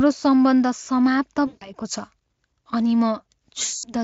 सम्बन्ध समाप्त भएको छ अनि म क्षुब्द